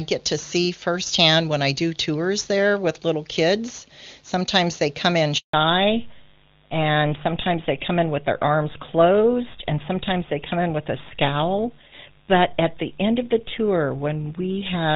get to see firsthand when I do tours there with little kids. Sometimes they come in shy and sometimes they come in with their arms closed and sometimes they come in with a scowl but at the end of the tour when we have